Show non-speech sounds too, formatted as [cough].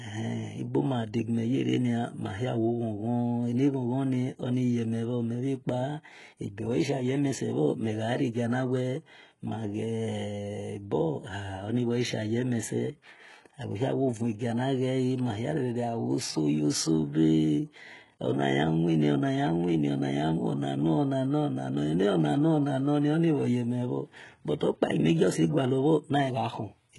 eni eboma adagemiyerena mabia a ghon-ghon ana ghon- ghon ni oniyemio mivapa ebeveisaboyemiseyo wegaraginae [hesitation] magi bait a a oniogasha yemiseo evhiwovaganigea mahirere awo sou sora e onihi winonih win onihi win onani onani onani onani a onani onani onani onioyemeo but opami justi galoho nigagihn